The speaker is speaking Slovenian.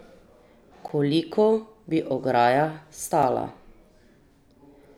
Koliko bi ograja stala?